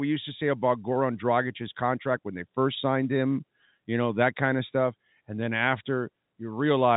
we used to say about Goran Dragic's contract when they first signed him, you know, that kind of stuff. And then after you realized,